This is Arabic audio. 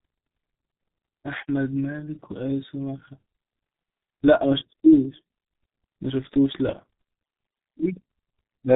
احمد مالك وايسو مرحب لا ما شفتوش ما شفتوش لا ده